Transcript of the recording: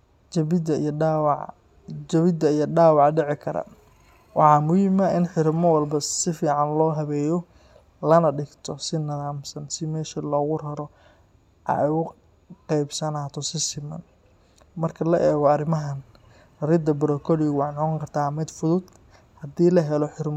jabidda iyo dhaawaca dhici kara. Waxaa muhiim ah in xirmo walba si fiican loo habeeyo lana dhigto si nidaamsan si meesha loogu raro ay ugu qaabaysnaato si siman. Marka la eego arrimahan, raridda brokoli waxay noqon kartaa mid fudud haddii la helo